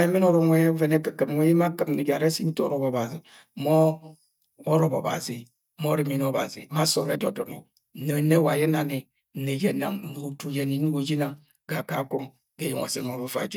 ẹmẹnorọk o̱vẹn ẹkɨkɨp nwe emo akɨpni je̱ are se nto ọrọbọ ọbazi. Mu ọrọbọ ọbazi, ma ọrimini, ma sọọd ẹdo̱do̱no, nno nne yẹnẹ wa ayẹ enani nre jẹ nang nugo utu jo ne nugo jẹ nang nugo utu jo nẹ nugo je sinang ga kakang ga eyeng ọzẹnd oua uai jọ